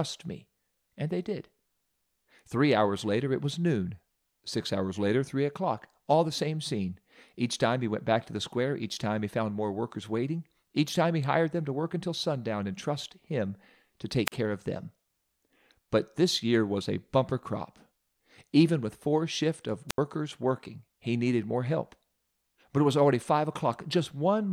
Trust me. And they did. Three hours later, it was noon. Six hours later, three o'clock. All the same scene. Each time he went back to the square, each time he found more workers waiting, each time he hired them to work until sundown and trust him to take care of them. But this year was a bumper crop. Even with four shift of workers working, he needed more help. But it was already five o'clock, just one